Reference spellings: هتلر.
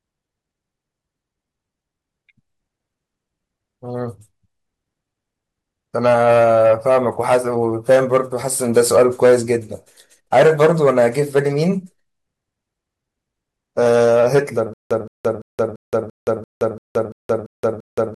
مم. انا فاهمك وحاسس وفاهم برضو حاسس ان ده سؤال كويس جدا عارف برضو انا جه في بالي مين آه هتلر الواحد